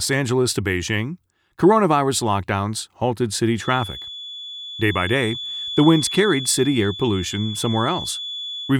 Angeles to Beijing, coronavirus lockdowns halted city traffic. Day by day, the winds carried city air pollution somewhere else,